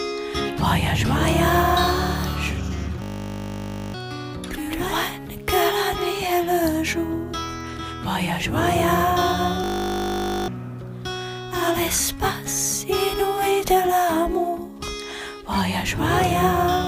voyage, voyage, plus loin que la nuit et le jour. Voyage, voyage, à l'espace inouï de l'amour. Voyage, voyage,